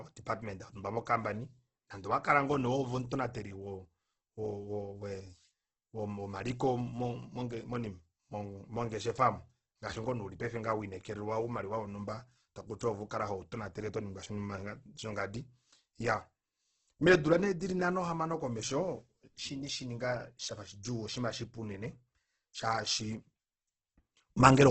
o department yonumba mo campany nande owakala ngoo nee oove omutonateli we- wo- wo womaliko mongeshefa aamo ngaashi ngoo nee uli paife wiinekelelwa oumaliwa vonhumba takuti oove ukale hova tonatele toningwa shongadi. Iyaa meedula nee dili nhano hamano komesho eshi iniishininga shafa shidjuu oshinima shipu unene shaashi omangela